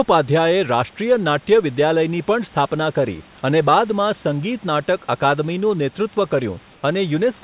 ચટ્ટોપાધ્યાયે રાષ્ટ્રીય નાટ્ય વિદ્યાલયની પણ સ્થાપના કરી અને બાદમાં સંગીત નાટક અકાદમીનું નેતૃત્વ કર્યું, અને યુનેસ્કોના